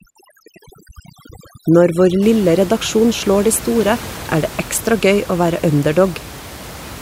Når vår lille redaksjon slår de store, er det ekstra gøy å være underdog.